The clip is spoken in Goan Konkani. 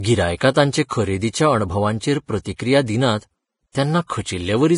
गिरायकां तांचे खरेदीच्या अणभवांचेर प्रतिक्रिया दिनात तेन्ना खचिल्लेवरी